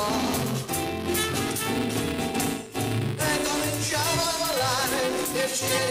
crescere